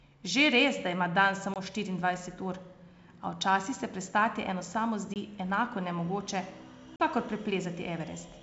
Že res, da ima dan samo štiriindvajset ur, a včasih se prestati eno samo zdi enako nemogoče, kakor preplezati Everest.